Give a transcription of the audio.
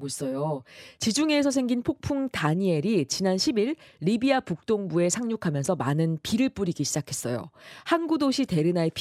있어요. 지중해에서 생긴 폭풍 다니엘이 지난 10일 리비아 북동부에 상륙하면서 많은 비를 뿌리기 시작했어요. 항구 도시 데르나의